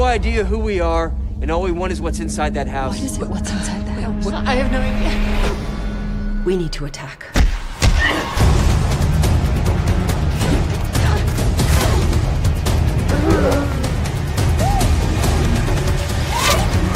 idea who we are, and all we want is what's inside that house. What is it? What's inside that house? I have no idea. We need to attack.